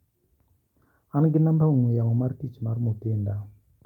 An gi namba ong'ue yamo mar tich mar Mutinda.